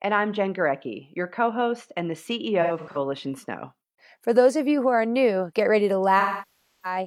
And I'm Jen Gurecki, your co host and the CEO of Coalition Snow. For those of you who are new, get ready to laugh,